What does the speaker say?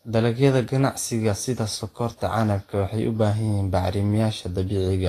Dalagyada ganacsiga sida sonkorta canabka waxay u baahan yihiin bacrimiyeyaasha dabiiciga